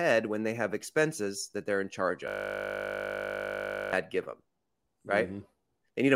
ahead when they have expenses that they're in charge of, dad give them, right? Mm-hmm. They need a